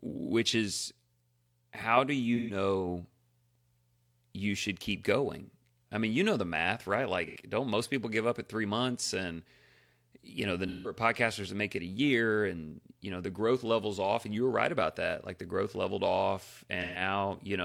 which is how do you know you should keep going? I mean, you know the math, right? Like, don't most people give up at three months? And, you know, the podcasters that make it a year and, you know, the growth levels off. And you were right about that. Like, the growth leveled off. And now, you